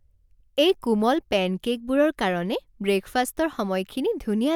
এই কোমল পেনকে'কবোৰৰ কাৰণে ব্ৰে'কফাষ্টৰ সময়খিনি ধুনীয়া